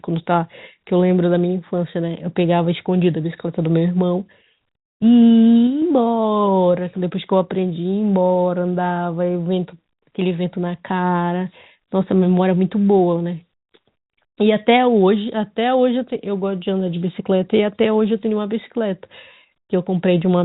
quando tá, que eu lembro da minha infância, né? Eu pegava escondida a bicicleta do meu irmão e ia embora. Que Depois que eu aprendi, ia embora, andava, e o vento, aquele vento na cara. Nossa, a memória é muito boa, né? E até hoje, até hoje eu, te- eu gosto de andar de bicicleta e até hoje eu tenho uma bicicleta que eu comprei de um